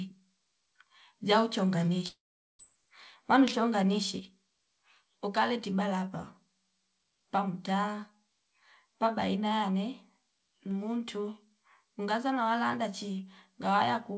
zia uchonganishi manu chonganishi ukali tiba lapa pam taa pa baina yane muntu ngaza nawalnda chi ngawala kuku